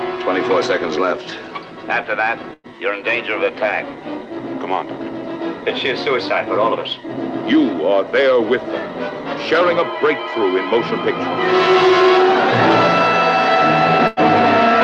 24 seconds left. After that, you're in danger of attack. Come on, Doctor. It's sheer suicide for all of us. You are there with them, sharing a breakthrough in motion pictures.